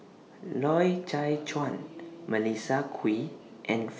Loy Chye Chuan Melissa Kwee and